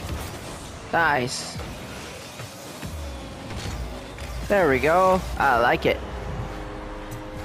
Nice. There we go. I like it.